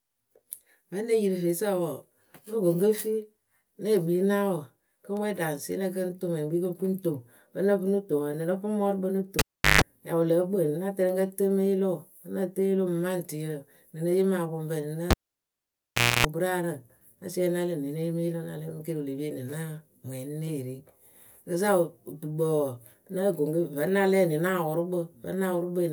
Vǝ́ ŋ́ ne yi rɨ fee sa wɔɔ ŋ́ noh ko ŋ́ ke fii ŋ́ neh kpii naawǝ kǝ ŋ́ wɛɛ ɖarɨsierǝ kɨ ŋ́ tʊʊ mɛɛŋ ŋ́ kpii kɨ ŋ́ fɨ ŋ́ toŋ kǝ́ ŋ́ nǝ fɨ no toŋ wɔɔ o nɨ we ŋ́ nǝ fɨ mɔɔrʊkpǝ no toŋ Ya wɨ lǝ́ǝ kpɨ e nɨ we ŋ́ na tɛlɩ ŋ́ kǝ tɨɨ mɨ yɩlɩw, ŋ́ nǝ tɨɨ yɩlɩwʊ mɨ maŋtɩyǝ wǝ e nɨ we ŋ́ ne yee mɨ apɔŋpǝ e nɨwe ŋ́ na bʊraarǝ mɨ keeri wɨ le pie e nɨ we nah mwɛɛnɩ ŋ́ neh ri rɨ za wɔɔ wɨtukpǝ wɔɔ ŋ́ nǝh fɨ kɨ, vǝ́ ŋ́ na lɛ e nɨ we